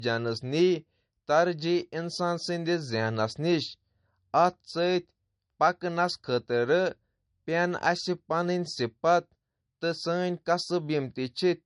ییتہٕ مصنوعی ذہانت چِھ انسٲنی ذہانت پتھ تراومت۔ اسہِ چُھ پنٕنۍ خصوصیات زیادٕ بہتر بناوٕنۍ تہٕ